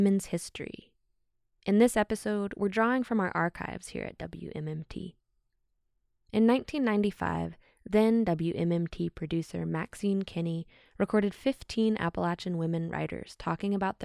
women's history. In this episode, we're drawing from our archives here at WMMT. In 1995, then WMMT producer Maxine Kinney recorded 15 Appalachian women writers talking about